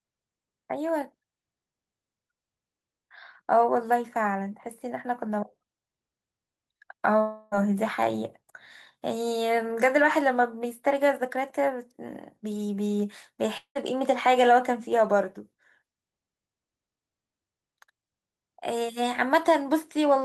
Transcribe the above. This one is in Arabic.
ايوه اه والله فعلا تحسي ان احنا كنا اه والله دي حقيقة يعني بجد الواحد لما بيسترجع الذكريات كده بت- بي بي بيحس بقيمة الحاجة اللي هو كان فيها برضو إيه عامة بصي والله